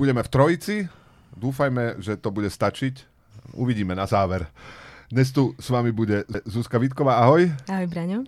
budeme v trojici. Dúfajme, že to bude stačiť. Uvidíme na záver. Dnes tu s vami bude Zuzka Vitková. Ahoj. Ahoj, Braňo.